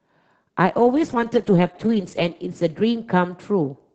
I always wanted to have twins and it's a dream come true